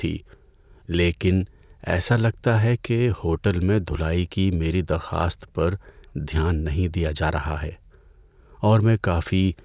تھی لیکن ایسا لگتا ہے کہ ہوٹل میں دھلائی کی میری درخواست پر دھیان نہیں دیا جا رہا ہے اور میں کافی